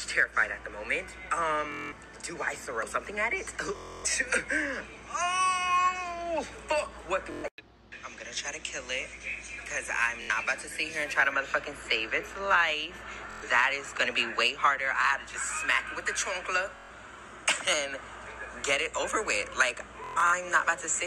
terrified at the moment. Um, do I throw something at it? oh, fuck. What do I'm gonna try to kill it because I'm not about to sit here and try to motherfucking save its life. That is gonna be way harder. I had to just smack it with the chunkla and get it over with. Like, I'm not about to sit